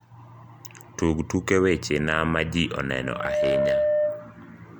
tug tuke weche na ma ji oneno ahinya